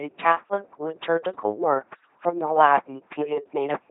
Catholic liturgical works from the Latin to his native